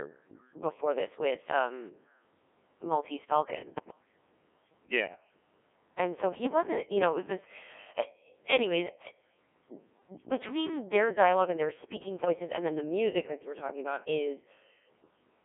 before this with um Maltese Falcon. Yeah. And so he wasn't, you know, it was this. Eh, anyways, between their dialogue and their speaking voices and then the music, like you were talking about, is.